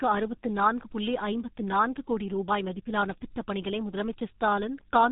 அறுபத்து நான்கு புள்ளி ஐம்பத்து நான்கு கோடி ரூபாய் மதிப்பிலான திட்டப்பணிகளை முதலமைச்சர் ஸ்டாலின் காணொலி